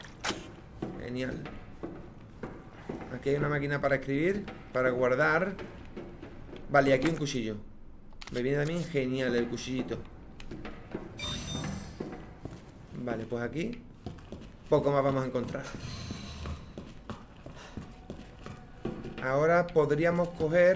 Genial Aquí hay una máquina para escribir Para guardar Vale, aquí un cuchillo Me viene también genial el cuchillito Vale, pues aquí Poco más vamos a encontrar Ahora podríamos coger